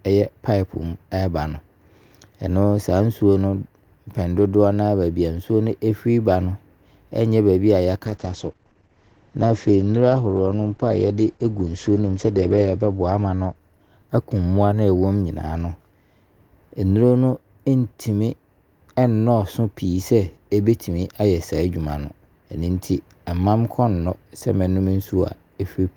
ɛyɛ pipe mu ɛba no, saa nsuo no mpɛn dodoɔ no a no baabi a nsuo no firi ɛba no nyɛ baabi a nsuo yɛakata so. Na afei nnuro ahoroɔ a no, mpo yɛde ɛgu nsuo no mu sɛdeɛ ɛbɛyɛ a ɛbɛboa ama no akum mmoa a ɛmu no nyinaa no, nnuro no ɛtumi ɛnnɔɔso pii sɛ ɛbɛtumi ayɛ saa adwuma no. Ɛno nti ɛmma me kɔn nnɔ sɛ mɛnnom nsuo a ɛfiri